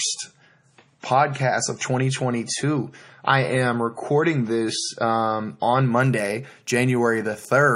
podcast of 2022. I am recording this um, on Monday, January the 3rd,